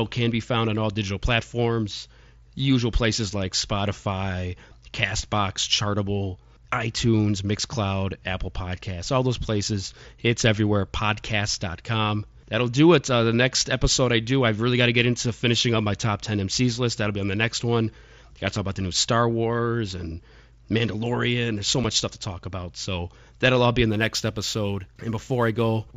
can be found on all digital platforms, usual places like Spotify, Castbox, Chartable, iTunes, Mixcloud, Apple Podcasts, all those places. It's everywhere. Podcast.com. That'll do it. Uh, the next episode I do, I've really got to get into finishing up my top 10 MCs list. That'll be on the next one got to talk about the new Star Wars and Mandalorian. There's so much stuff to talk about. So that'll all be in the next episode. And before I go,